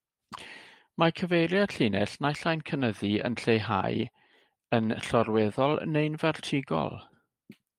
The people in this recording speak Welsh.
Mae cyfeiriad llinell naill ai'n cynyddu, yn lleihau, yn llorweddol neu'n fertigol.